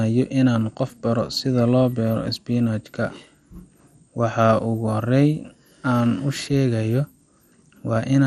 inaan qof baro sida loo beero spinach ka, waxa ugu horreeya ee aan u sheegayo waa in